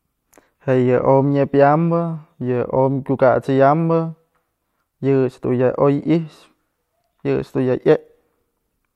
Je'e yë omyë nepyambë, yë omyë kukat'sëyambë yë a'ax dun oy i'ixpë, yë a'ax dun ya yëpyë.